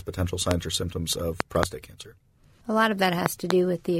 potential signs or symptoms of prostate cancer? A lot of that has to do with the